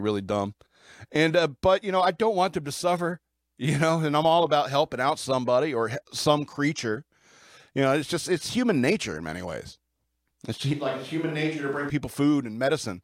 really dumb. And, uh, but, you know, I don't want them to suffer, you know, and I'm all about helping out somebody or some creature. You know, it's just, it's human nature in many ways. It's like it's human nature to bring people food and medicine,